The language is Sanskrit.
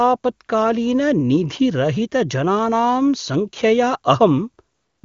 मूलभूतापत्कालीननिधिरहितजनानां सङ्ख्यया अहं